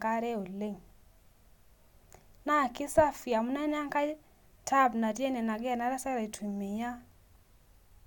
enkare oleng na kisafi amu lele olikae tap ogira enatasat aitumia